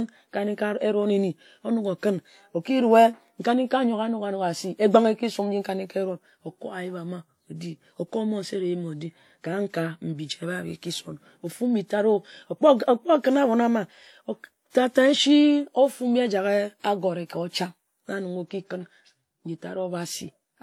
nkani-n-ka eron-na-ehni. Onok okǝn, oki ruwe, nkani-ka yi anok asi, egbang eki summ ohko ayib ama oyor, ohko mosit eyim-edim odi, ka-nga biji eba bi ki son. Ofu mbitat-o, okpor kǝn ahbon ama tata esi ofu mbi ejak agore ka ocham na nong oki kǝn, nji tat Obasi